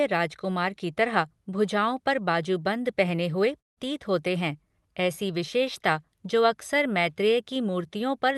राजकुमार की तरह भुजाओं पर बाजूबंद पहने हुए प्रतीत होते हैं, ऐसी विशेषता जो अक्सर मैत्रेय की मूर्तियों पर